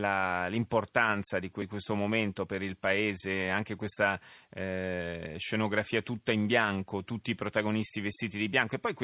la, l'importanza di questo, momento per il paese, anche questa eh, scenografia tutta in bianco, tutti i protagonisti vestiti di bianco e poi